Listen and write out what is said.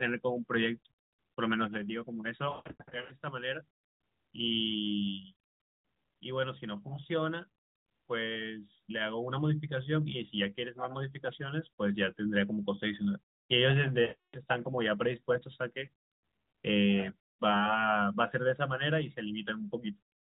tener con un proyecto. Por lo menos les digo como eso lo voy a desarrollar de esta manera y, y bueno, si no funciona pues le hago una modificación y si ya quieres más modificaciones, pues ya tendría como costo adicional. Y ellos desde están como ya predispuestos a que eh, va, va a ser de esa manera y se limitan un poquito.